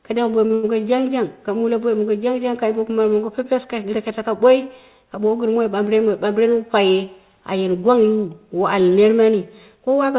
ka dame boim mongo jang jang ka yambe kumot mongo jang jang, ka yambe kumar mong pepes ka gɨre ka tako boi ka boowu gɨn moi ɓambɨren, moi ɓambir e wu paye ayini gwan yiwu wu al nei mani kowa aka